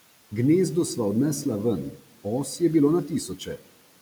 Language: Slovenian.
Gnezdo sva odnesla ven, os je bilo na tisoče.